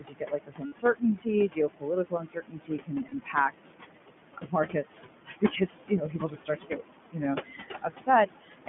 is you get like this uncertainty. Geopolitical uncertainty can impact markets because you know people just start to get you know upset